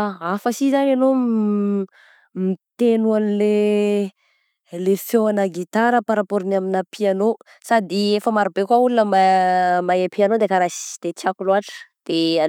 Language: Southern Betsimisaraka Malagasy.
hafa sy zany ianao mitegno anle le feoana gitara par rapport ny amina piano, sady efa marobe koa ny olona ma-mahay piano de karaha sy de tiako loatra de